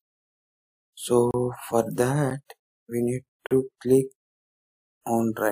so for that we need to click on